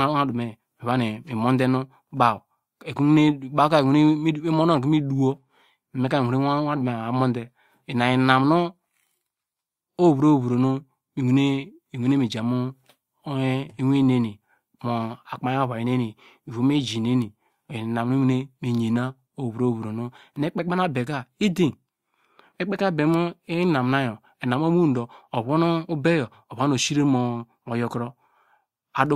uwadume me vani mondenu baw baw ka inmonuwon ikro mi duwo meka mi wene von uwadume meka me wene ina inam nu ohovro hovro nu iwene mi jamu iwin neni akpei avineni ijineni ina inum nu iwene miyena ekpekobaw nu abeka idien ekpekenu abe mu enamu yor enam oyi du ovonu ubeyor ovan usire moyor kuro